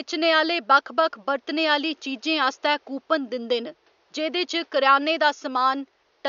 बेचने आह्‌‌ले बक्ख बक्ख बरतने आह्‌ली चीजें आस्तै कूपन दिंदे न, जेह्‌‌‌दे च करेयाने दा समान,